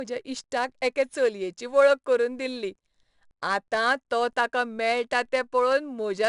म्हज्या इश्टाक एके चलयेची वळख करून दिल्ली, आतां तो ताका मेळटा तें पळोवन म्हज्या